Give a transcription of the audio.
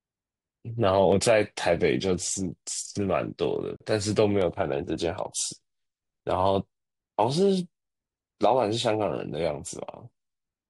然后我在台北就吃吃蛮多的，但是都没有台南这间好吃。然后好像是老板是香港人的样子吧？